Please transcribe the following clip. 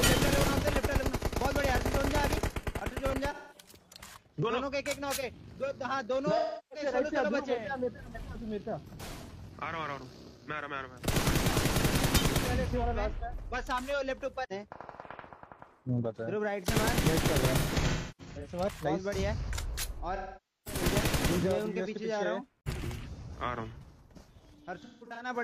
left बहुत बढ़िया zone जा दोनों के एक एक दो हां दोनों सोलो सोलो बचे हैं आ रहा आ रहा मैं आ रहा मैं आ रहा बस सामने वो लेफ्ट ऊपर है हम्म, बता राइट से मार लेफ्ट कर रहा है राइट से मार बहुत बढ़िया और में मिल जा मैं उनके पीछे जा रहा हूं आ रहा हूं हर्षु को उठाना